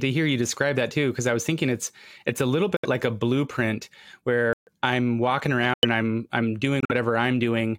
to hear you describe that too because I was thinking it's it's a little bit like a blueprint where I'm walking around and I'm I'm doing whatever I'm doing.